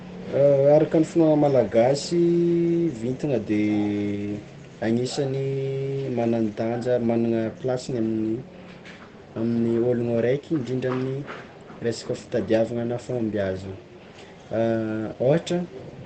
Araka ny finoana malagasy vintana de agnisan'ny manan-danja manana plaseny amin'ny amin'ny ologno araiky indrindra amin'ny resaka fitadiavana na fahombiazana, ôhatra